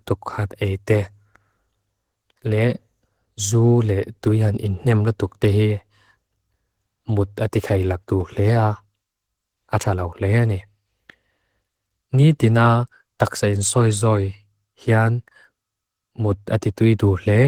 tukhat ei te. Le zu le tuihan in nemla tuk te he. Mūt ati khailak du lea. Atsa laupo lea ne. Ni tinaa taksa in soi zoi. Hian mūt ati tui du lea.